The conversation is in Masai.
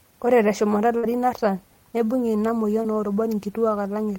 Ore teshumata larin artam, neibung inamoyian oorubat nkituak alang'